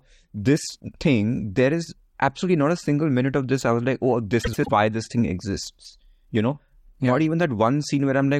this thing, there is absolutely not a single minute of this. I was like, oh, this is why this thing exists. You know, yeah. even that one scene where I'm like,